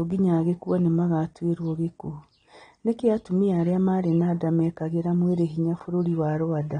nginya agĩkuan nĩ magatuĩrũo gĩkuũ. Nĩkĩ atumia arĩa marĩ na nda mekĩraga mwĩrĩ hinya Bũrũri wa Rwanda?